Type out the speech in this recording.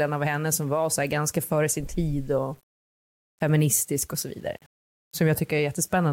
delarna av henne som var så här ganska före sin tid och feministisk och så vidare. Som jag tycker är jättespännande